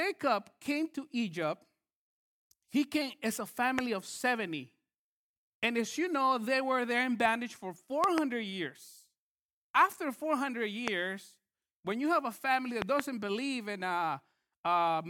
Jacob came to Egypt, he came as a family of 70. And as you know, they were there in bondage for 400 years. After 400 years, when you have a family that doesn't believe in uh, uh,